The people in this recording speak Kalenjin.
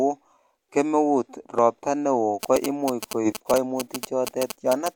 kemeut, robta neo koimuch koib koimuti chotet, yon